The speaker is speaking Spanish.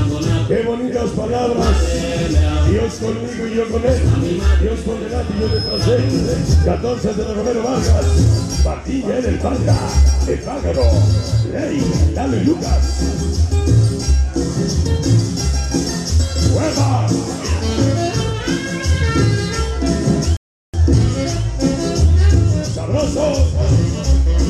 Qué bonitas palabras. Dios conmigo y yo con él. Dios el delante y yo detrás de él. 14 de noviembre Romero Vargas. Patilla en el Varga. El pájaro. Ley. Dale Lucas. ¡Hueva! ¡Sabroso!